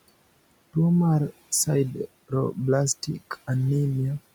Tuo mar sideroblastic anemia